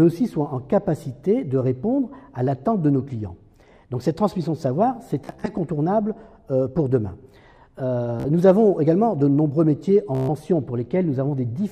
aussi soit en capacité de répondre à l'attente de nos clients. Donc cette transmission de savoir, c'est incontournable euh, pour demain. Euh, nous avons également de nombreux métiers en tension pour lesquels nous avons des